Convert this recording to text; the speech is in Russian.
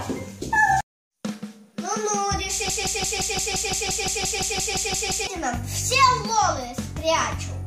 Ну-ну, решили рейтингом все лолы спрячу.